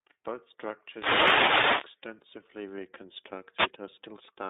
Both structures, although extensively reconstructed, are still standing.